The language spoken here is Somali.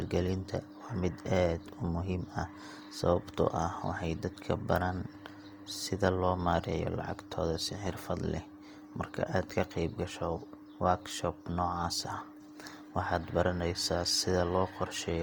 maalgelinta waa mid aad u muhiim ah sababtoo ah waxay dadka baraan sida loo maareeyo lacagtooda si xirfad leh. Marka aad ka qeybgasho workshop noocaas ah, waxaad baraneysaa sida loo qorsheeyo